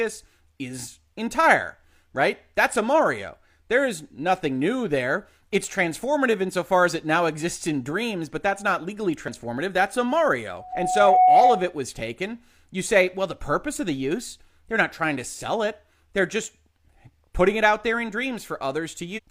this is entire, right? That's a Mario. There is nothing new there. It's transformative insofar as it now exists in dreams, but that's not legally transformative. That's a Mario. And so all of it was taken. You say, well, the purpose of the use they're not trying to sell it, they're just putting it out there in dreams for others to